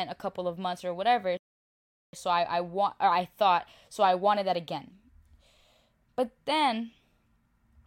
a couple of months or whatever. So I, I want, or I thought, so I wanted that again. But then